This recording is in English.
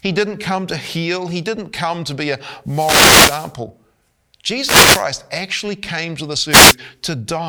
he didn't come to heal, he didn't come to be a moral example. Jesus Christ actually came to this earth to die.